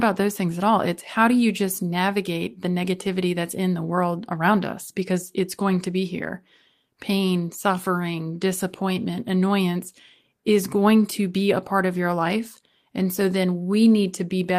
about those things at all. It's how do you just navigate the negativity that's in the world around us because it's going to be here. Pain, suffering, disappointment, annoyance is going to be a part of your life. And so then we need to be better